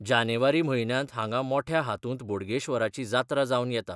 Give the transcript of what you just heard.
जानेवारी म्हयन्यांत हांगा मोठ्या हातूंत बोडगेश्वराची जात्रा जावन येता.